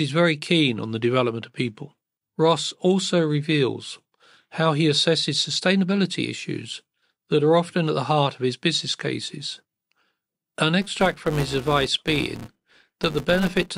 he's very keen on the development of people. Ross also reveals how he assesses sustainability issues that are often at the heart of his business cases. An extract from his advice being that the benefit to